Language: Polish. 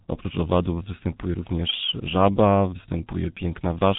Oprócz owadów występuje również żaba, występuje piękna ważka,